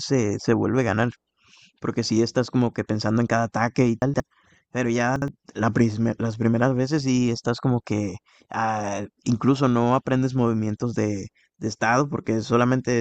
se, se vuelve ganar porque sí estás como que pensando en cada ataque y tal, pero ya la prisme- las primeras veces sí estás como que ah, incluso no aprendes movimientos de, de estado porque solamente